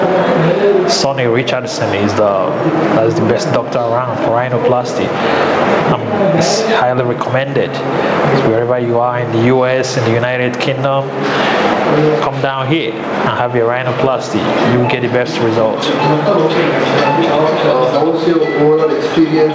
Sunil Richardson is the, is the best doctor around for rhinoplasty. Um, it's highly recommended. So wherever you are in the US, in the United Kingdom, come down here and have your rhinoplasty. You will get the best result. Uh, how was your overall experience